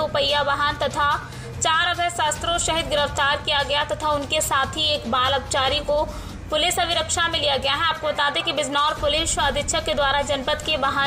दोपहिया वाहन तथा चार अवैध शस्त्रों सहित गिरफ्तार किया गया तथा उनके साथ ही एक बाल अपचारी को पुलिस अभिरक्षा में लिया गया है आपको बता दें कि बिजनौर पुलिस अधीक्षक के द्वारा जनपद के वाहन